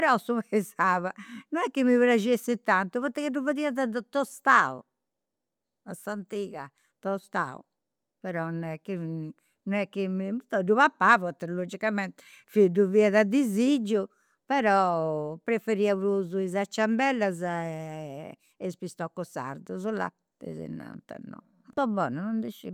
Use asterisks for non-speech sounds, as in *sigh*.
Però su pani 'e saba *laughs* non est chi mi praxessi tanti poita ca ddu fadiat tostau, a s'antiga, tostau. Però non est chi *hesitation* non est chi mi, ddu papà poita logicamenti ddoi fiat a disigiu, però preferia prus is ciambellas e *hesitation* is pistocus sardus, là, tesinanta. Non ndi sciu,